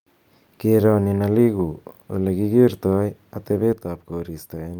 kero nina iigu olegogigerto atebetab ab koristo